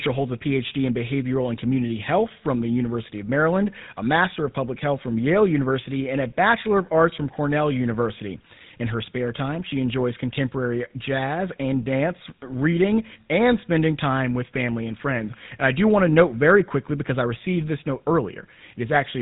holds a PhD in behavioral and community health from the University of Maryland, a Master of Public Health from Yale University, and a Bachelor of Arts from Cornell University. In her spare time, she enjoys contemporary jazz and dance, reading, and spending time with family and friends. And I do want to note very quickly because I received this note earlier. It is actually